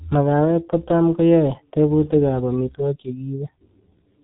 magawet ko tam kuyoe tebutik ab omitwogik chegiibe